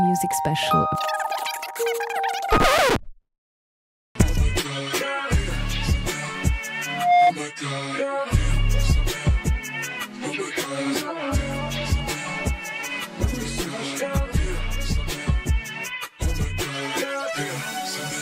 music special. Oh